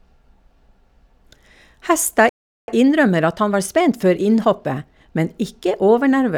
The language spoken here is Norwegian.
Hæstad innrømmer at han var spent før innhoppet, men ikke overnervøs.